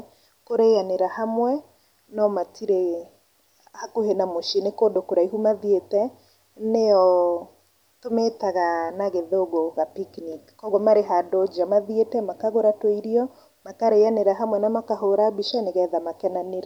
kũrĩanĩra hamwe, no matirĩ hakuhĩ na mũciĩ nĩ kũndũ kũraihu mathiĩte, nĩyo twĩtaga na gĩthũngũ ga picknick, kũgwo marĩ handũ nja makagũra tũirio, makarĩanĩra hamwe na makahũra mbica nĩgetha makenanĩre.